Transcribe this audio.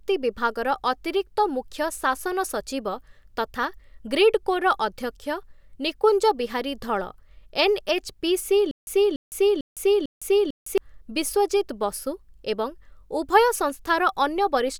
ବିଭାଗର ଅତିରିକ୍ତ ମୁଖ୍ୟ ଶାସନ ସଚିବ ତଥା ଗ୍ରିଡ୍‌କୋର ଅଧ୍ୟକ୍ଷ ନିକୁଞ୍ଜ ବିହାରୀ ଧଳ, ଏନ୍‌.ଏଚ୍‌.ପି.ସି. ବିଶ୍ୱଜିତ ବସୁ ଏବଂ ଉଭୟ ସଂସ୍ଥାର ଅନ୍ୟ ବରିଷ୍ଠ